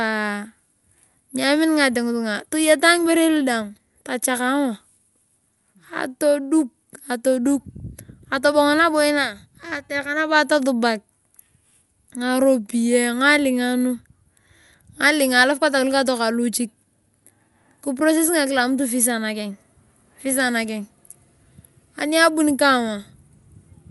niaminingata ngitunga atoyata ngiberei daang atacha ama atoduk atobongo nabo inaa ataeka nabo atosubak ngaropiyae ngalinga nu alf nabo takokatokany luchik kiprocess kila mtu visa nakena ani abuni kama